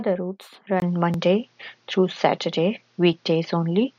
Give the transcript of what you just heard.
Other routes run Monday through Saturday, weekdays only,